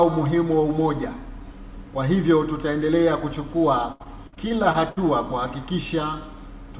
umuhimu wa umoja. Kwa hivyo tutaendelea kuchukua kila hatua kuhakikisha